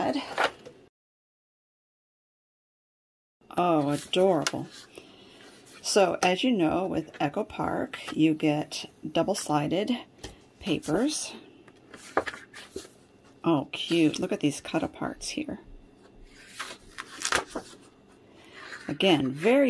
Oh, adorable. So as you know, with Echo Park, you get double-sided papers. Oh, cute. Look at these cut-aparts here. Again, very